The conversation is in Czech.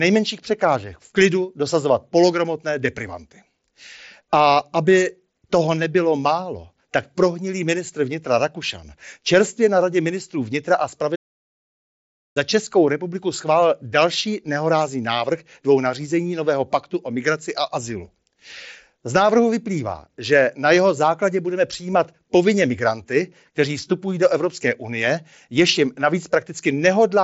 nejmenších překážek v klidu dosazovat pologromotné deprivanty. A aby toho nebylo málo, tak prohnilý ministr vnitra Rakušan čerstvě na radě ministrů vnitra a spravedlnosti za Českou republiku schválil další nehorázný návrh dvou nařízení nového paktu o migraci a azylu. Z návrhu vyplývá, že na jeho základě budeme přijímat povinně migranty, kteří vstupují do Evropské unie, jež jim navíc prakticky nehodlá